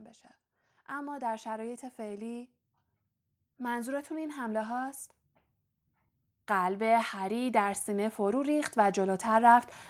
بشه. اما در شرایط فعلی منظورتون این حمله هاست؟ قلب هری در سینه فرو ریخت و جلوتر رفت